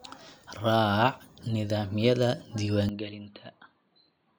Raac nidaamyada diiwaan gelinta